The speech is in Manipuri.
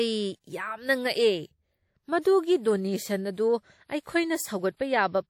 ꯑꯩ ꯌꯥꯝꯅ ꯉꯛꯑꯦ! ꯃꯗꯨꯒꯤ ꯗꯣꯅꯦꯁꯟ ꯑꯗꯨ ꯑꯩꯈꯣꯏꯅ ꯁꯧꯒꯠꯄ ꯌꯥꯕ